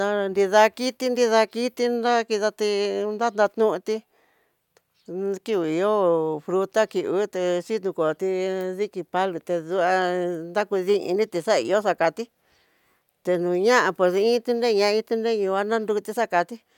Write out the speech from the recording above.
tá nrida kiti nridá, kiti kidati nráta nuti, no kinguihó fruta ki huté, xhikoduti diki palo dakudi initi xakudió xa'á kati tenuña'a poniiniti neña iti nruana nru xakaté,